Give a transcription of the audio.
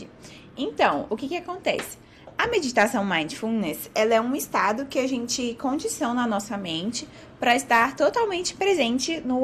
Então, o que que acontece? A meditação mindfulness, ela é um estado que a gente condiciona a nossa mente para estar totalmente presente no